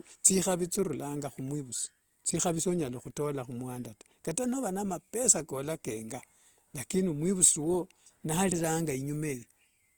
tsihavi tsirulanga humwivusi, tsihavi sonyala hutola humwanda ta, kata nova namapesa kola kenga lakini mwivusi wo nariranga inyuma eyi